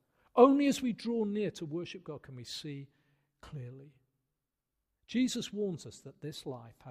Only as we draw near to worship God can we see clearly. Jesus warns us that this life